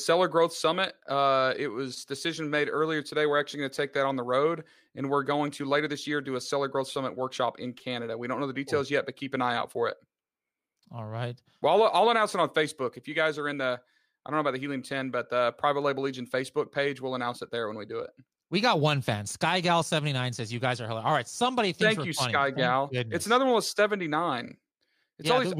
Seller Growth Summit, uh, it was decision made earlier today. We're actually going to take that on the road, and we're going to later this year do a Seller Growth Summit workshop in Canada. We don't know the details cool. yet, but keep an eye out for it. All right. Well, I'll, I'll, announce it on Facebook. If you guys are in the, I don't know about the Helium 10, but the Private Label Legion Facebook page, we'll announce it there when we do it. We got one fan. SkyGal79 says, You guys are hilarious. All right. Somebody thinks Thank you, SkyGal. It's another one with 79. It's yeah, all these we